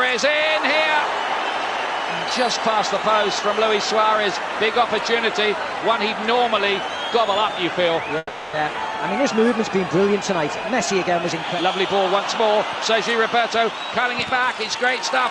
in here. Just past the post from Luis Suarez. Big opportunity, one he'd normally gobble up, you feel. Yeah, I mean, his movement's been brilliant tonight. Messi again was incredible. Lovely ball once more. Sergio Roberto curling it back. It's great stuff.